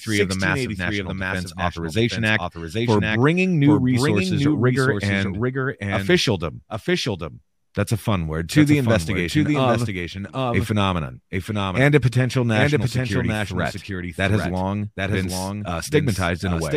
1683 of the Massive National Defense Authorization Act for bringing new resources, rigor, and officialdom. That's a fun word to the investigation of a phenomenon and a potential national security threat that has long been uh,